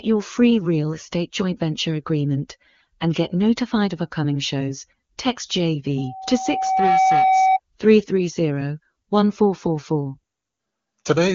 your free real estate joint venture agreement and get notified of upcoming shows. Text JV to 636 330 1444. Today's